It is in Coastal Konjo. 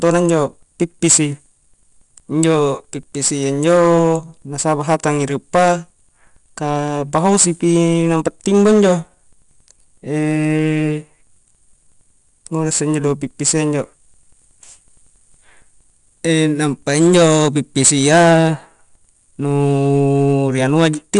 na injo pippisi, injo pippisia injo na saba hatang i ri uppa ka pa hosi pi nampa timbo injo, ngura isse injo pippisia injo, nampa injo pippisia nu ri anua ji